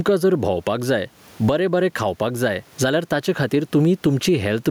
तुमकां जर भोंवपाक जाय, बरें बरें खावपाक जाय जाल्यार ताचेखातीर तुमी तुमची हॅल्थ